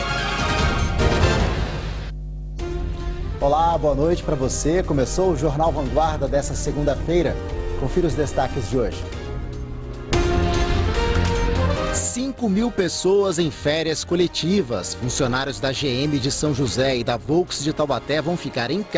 Olá, boa noite para você. Começou o Jornal Vanguarda dessa segunda-feira. Confira os destaques de hoje. 5 mil pessoas em férias coletivas. Funcionários da GM de São José e da Volks de Taubaté vão ficar em